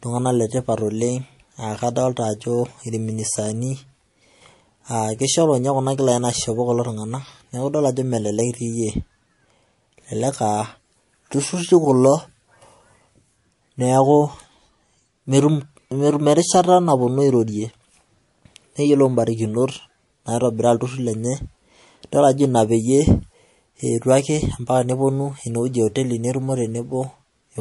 iltungana le tipat oleng, aakadolita ajo ilministani ,aakeshopo ninye kuna nkilani naishopo kulo tungana, naaku idol ajo melelek oii iyie. Lturruri kulo, naaku meetum erishata naponu airorie nayiolou imbarikinot neitobiraa ilturruri lenye. Idol ajo ina ake peyie eetio, neponu eneweji eoteli netumo tenebo